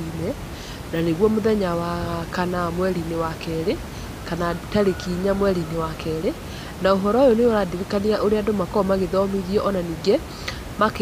bũrũri-inĩ, na nĩguo mũthenya wa wakana mweri-inĩ wa kerĩ kana tarĩki inya mweri-inĩ wa kerĩ, na ũhoro ũyũ nĩ ũrandirikania ũrĩa andũ makoragwo magĩthomithio, ona ningĩ makerwo